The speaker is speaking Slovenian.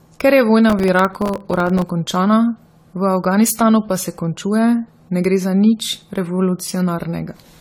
Ker je vojna v Iraku uradno končana, v Afganistanu pa se končuje, ne gre za nič revolucionarnega.